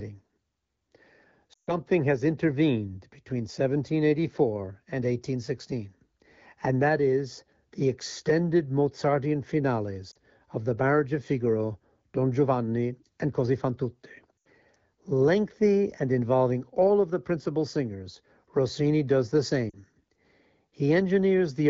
Something has intervened between 1784 and 1816, and that is the extended Mozartian finales of The Marriage of Figaro, Don Giovanni, and Così fan tutte. Lengthy and involving all of the principal singers, Rossini does the same. He engineers the